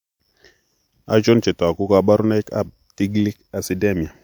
Achon chetogu ak kaborunoik ab Tiglic acidemia?